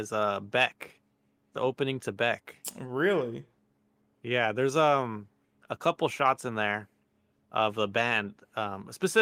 uh Beck. The opening to Beck. Really? Yeah, there's um a couple shots in there of the band, um specifically